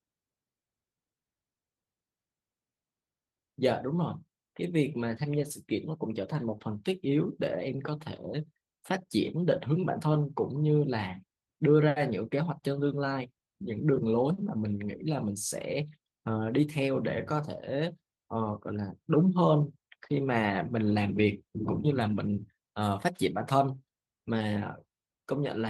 Dạ đúng rồi. Cái việc mà tham gia sự kiện nó cũng trở thành một phần thiết yếu để em có thể phát triển định hướng bản thân cũng như là đưa ra những kế hoạch cho tương lai, những đường lối mà mình nghĩ là mình sẽ ờ, đi theo để có thể ờ, gọi là đúng hơn khi mà mình làm việc cũng như là mình ờ, phát triển bản thân. Mà công nhận